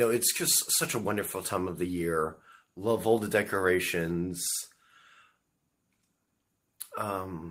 know, it's just such a wonderful time of the year. Love all the decorations. Um,